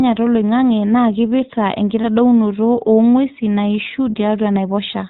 oloingange na kipirta enkitadounoto ongwesin naishu tiatua enaiposha.